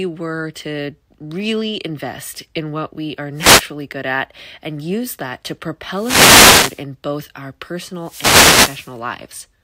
were to really invest in what we are naturally good at and use that to propel us forward in both our personal and professional lives?